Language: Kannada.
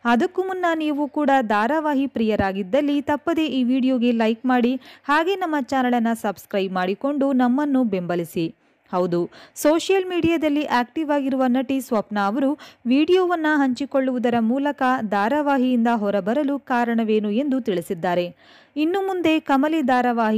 ಅದಕ್ಕೂ ಮುನ್ನ ನೀವು ಕೂಡ ಧಾರಾವಾಹಿ ಪ್ರಿಯರಾಗಿದ್ದಲ್ಲಿ ತಪ್ಪದೇ ಈ ವಿಡಿಯೋಗೆ ಲೈಕ್ ಮಾಡಿ ಹಾಗೆ ನಮ್ಮ ಚಾನಲನ್ನು ಸಬ್ಸ್ಕ್ರೈಬ್ ಮಾಡಿಕೊಂಡು ನಮ್ಮನ್ನು ಬೆಂಬಲಿಸಿ ಹೌದು ಸೋಷಿಯಲ್ ಮೀಡಿಯಾದಲ್ಲಿ ಆಕ್ಟಿವ್ ಆಗಿರುವ ನಟಿ ಸ್ವಪ್ನ ಅವರು ವಿಡಿಯೋವನ್ನು ಹಂಚಿಕೊಳ್ಳುವುದರ ಮೂಲಕ ಧಾರಾವಾಹಿಯಿಂದ ಹೊರಬರಲು ಕಾರಣವೇನು ಎಂದು ತಿಳಿಸಿದ್ದಾರೆ ಇನ್ನು ಮುಂದೆ ಕಮಲಿ ಧಾರಾವಾಹಿಯಲ್ಲಿ